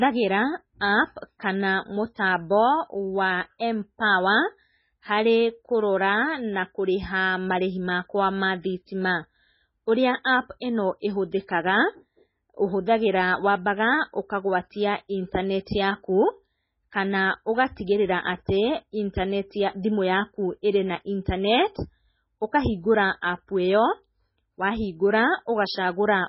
Hũthagĩra app kana mũtambo wa M_power harĩ kũrora na kũrĩha marĩhĩ makwa ma thitima, ũrĩa app ĩno ĩhũthĩkaga, ũhũthagĩra wambaga ũkagwatia intaneti yakũ kana ũgatigĩrĩra atĩ intaneti ya thimu yakũ ĩrĩ na intaneti ukahĩngũra app ĩyo wahĩngũra ũgacagũra